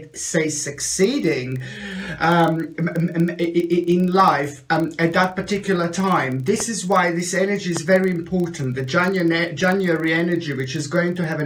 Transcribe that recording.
say succeeding um, in life um, at that particular time. This is why this energy is very important. The January, January energy, which is going to have an